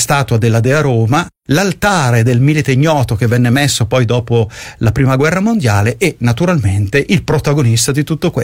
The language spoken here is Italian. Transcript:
statua della Dea Roma, l'altare del Milite Ignoto che venne messo poi dopo la Prima Guerra Mondiale e naturalmente il protagonista di tutto